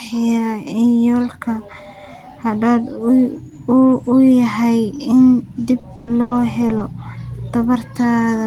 sharxayaa in yoolka hadda uu yahay in dib loo helo tababar